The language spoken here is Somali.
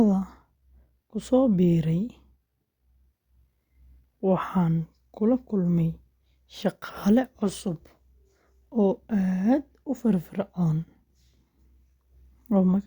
ku soo biiray, waxaan kula kulmay shaqaale cusub oo aad u firfircoon oo